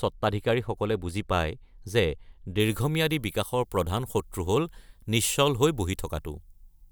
স্বতাধিকাৰীসকলে বুজি পায় যে দীৰ্ঘম্যাদী বিকাশৰ প্ৰধান শত্ৰু হ’ল নিশ্চল হৈ বহি থকাটো।